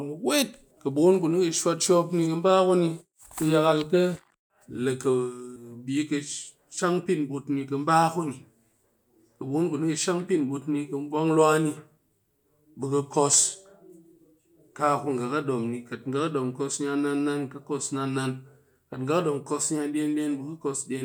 bakuni be yakal ki le bɨ ka shang penbut ni ki ba kuni, kɨ bukuni ki vwang luwa ni bi ka kos ka ku nga ki dom ni kat nga dom kos nann-nann bi ka kos nann-nann kat nga dom kos dyen-dyen bi kɨ kos